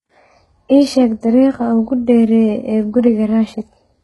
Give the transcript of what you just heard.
ii sheeg dariiqa ugu dheereeya ee guriga rashiid